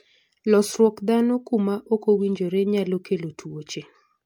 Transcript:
losrwuok dhano kuma okowinjore, nyalo kelo tuoche.